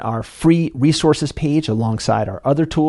our free resources page alongside our other